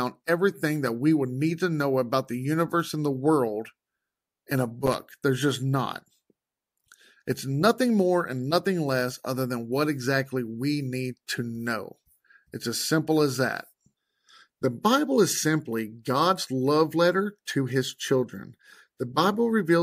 everything that we would need to know about the universe and the world in a book. There's just not. It's nothing more and nothing less other than what exactly we need to know. It's as simple as that. The Bible is simply God's love letter to his children. The Bible reveals